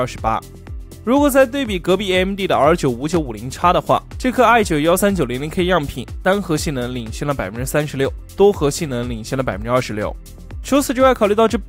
二十八。如果再对比隔壁 AMD 的 R9 五九五零叉的话，这颗 i9-13900K 样品单核性能领先了百分之三十六，多核性能领先了百分之二十六。除此之外，考虑到这